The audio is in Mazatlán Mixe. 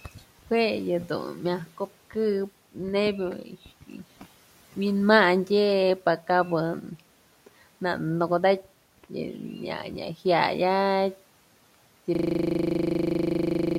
Jue yëdun myaj kopkëp neybyë wi'imandyë je'e pakabë nanëkodatyë jyayatyë si jyot